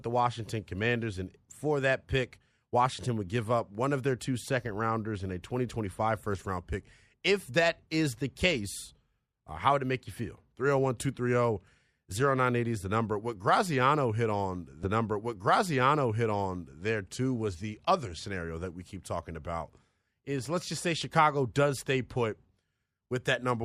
the Washington Commanders. And for that pick, Washington would give up one of their two second rounders and a 2025 first round pick. If that is the case, uh, how would it make you feel? 301 230 0980 is the number. What Graziano hit on there, too, was the other scenario that we keep talking about is let's just say Chicago does stay put with that number